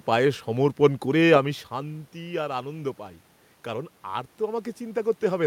পায়ে সমর্পণ করে আমি শান্তি আর আনন্দ পাই, কারণ আর তো আমাকে চিন্তা করতে হবে